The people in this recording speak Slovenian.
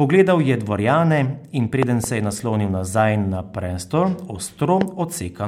Pogledal je dvorjane in preden se je naslonil nazaj na prestol, ostro, odsekano